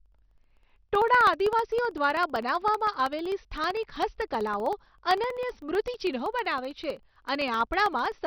ટોડા આદિવાસીઓ દ્વારા બનાવવામાં આવેલી સ્થાનિક હસ્તકલાઓ અનન્ય સ્મૃતિચિહ્નો બનાવે છે અને આપણામાં